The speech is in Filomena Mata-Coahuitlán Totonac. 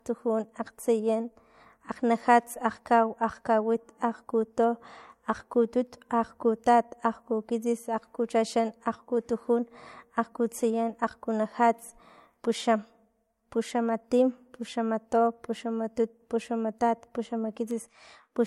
aktujun, akgtsayan, akgnajats, akgkaw, akgkawit, akgkuto, akgkutut, akgkutat, akgkukitsis, akgkuchaxan, akgkutujun, akgkunajats, akgpuxam, puxamatim, puxamatu, puxamatut, puxamatat, puxamakitsis,